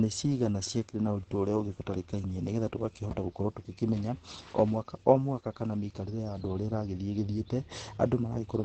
nĩ cigana ciakĩrĩ na ũritũ ũrĩa ũbatarĩkaine, nĩgetha tũgakĩhota gũkorwo tũgĩkĩmenya o mwaka o mwaka kana mĩikarĩre ya andũ ũrĩa ĩragĩthĩ ĩgĩthĩĩte, andũ magagĩkorwo